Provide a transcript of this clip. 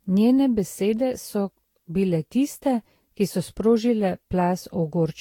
Njene besede so bile tiste, ki so sprožile plaz ogorčenja.